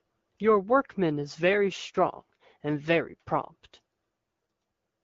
your workman is very strong — and very prompt.